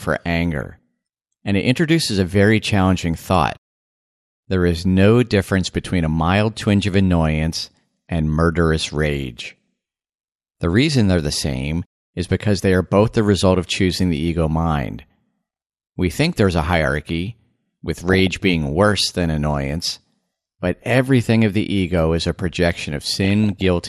for anger, and it introduces a very challenging thought. There is no difference between a mild twinge of annoyance and murderous rage. The reason they're the same is because they are both the result of choosing the ego mind. We think there's a hierarchy, with rage being worse than annoyance but everything of the ego is a projection of sin, guilt,